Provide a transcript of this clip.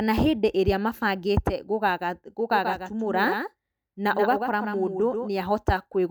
kana hĩndĩ ĩrĩa mabangĩte gũgagatumũra, na ũgakora mũndũ nĩ ahota